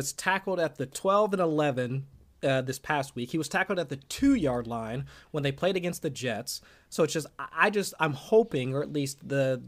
tackled at the 12 and 11 uh, this past week. He was tackled at the two yard line when they played against the Jets. So it's just I just I'm hoping, or at least the